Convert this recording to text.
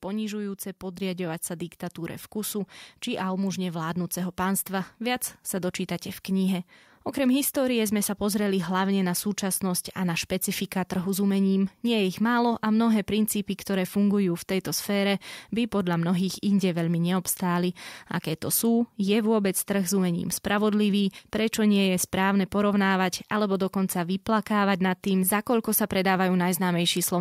ponižujúce podriadovať sa diktatúre vkusu či almu mužne vládnúceho pánstva. Viac sa dočítate v knihe Okrem histórie sme sa pozreli hlavne na súčasnosť a na špecifika trhu s umením. Nie je ich málo a mnohé princípy, ktoré fungujú v tejto sfére, by podľa mnohých inde veľmi neobstáli. Aké to sú? Je vôbec trh s umením spravodlivý? Prečo nie je správne porovnávať alebo dokonca vyplakávať nad tým, za koľko sa predávajú najznámejší